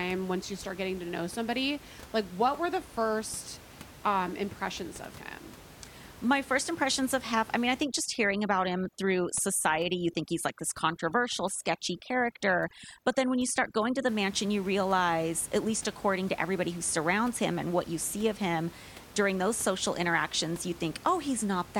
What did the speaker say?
time once you start getting to know somebody. Like, what were the first um, impressions of him? my first impressions of Hef, I mean, I think just hearing about him through society, you think he's like this controversial, sketchy character. But then when you start going to the mansion, you realize, at least according to everybody who surrounds him and what you see of him, during those social interactions, you think, oh, he's not